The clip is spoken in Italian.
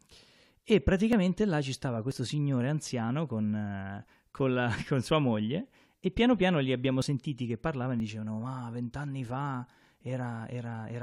E praticamente là ci stava questo signore anziano con, eh, con, la, con sua moglie e piano piano li abbiamo sentiti che parlavano e dicevano ma vent'anni fa era, era, era